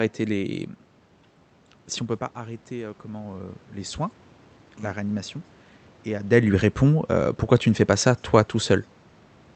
arrêter les si on peut pas arrêter euh, comment euh, les soins, la réanimation. Et Adèle lui répond euh, pourquoi tu ne fais pas ça toi tout seul.